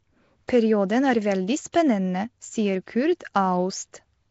Perioden er veldig spennende, sier Kurt Aust.